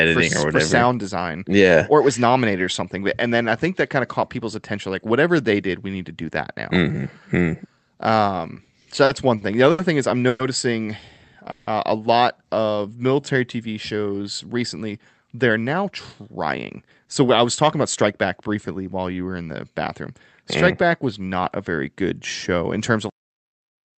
editing for, or whatever. sound design. Yeah. Or it was nominated or something. And then I think that kind of caught people's attention. Like, whatever they did, we need to do that now. Mm-hmm. Mm. Um, so that's one thing. The other thing is I'm noticing uh, a lot of military TV shows recently, they're now trying. So I was talking about Strike Back briefly while you were in the bathroom. Mm. Strike Back was not a very good show in terms of whatever.